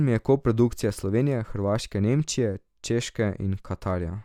je koprodukcija Slovenije, Hrvaške, Nemčije, Češke in Katarja.